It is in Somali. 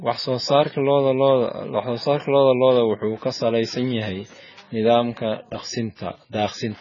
Wax soo saarka lo'da lo'da wuxuu ku salaysan yahay nidaamka daaqsinta.